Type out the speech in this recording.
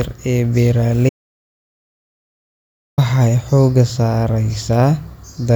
yar ee beeralayda waxay xooga saaraysaa